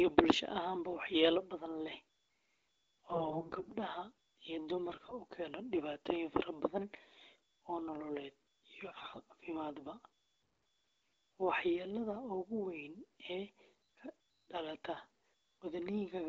iyo bulsho ahaanba waxyeello badan leh oo gabdhaha iyo dumarka u keena dhibaatooyin fara badan oo nololeed iyo caafimaadba. Waxyeelada ugu weyn ee ka dhalata gudniinka